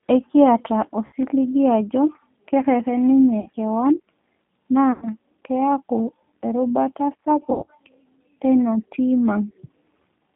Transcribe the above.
Ekiata osiligi ajo kerenren ninye kewon naa kaiku erubata sapuk teina tim ang'